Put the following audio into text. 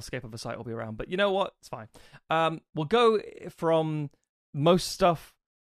hellscape of a site will be around, but you know what? It's fine. Um, we'll go from most stuff